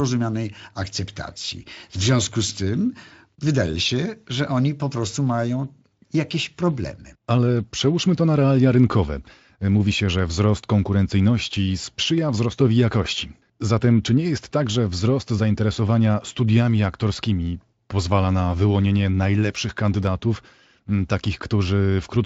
rozumianej akceptacji. W związku z tym, Wydaje się, że oni po prostu mają jakieś problemy. Ale przełóżmy to na realia rynkowe. Mówi się, że wzrost konkurencyjności sprzyja wzrostowi jakości. Zatem, czy nie jest tak, że wzrost zainteresowania studiami aktorskimi pozwala na wyłonienie najlepszych kandydatów, takich, którzy wkrótce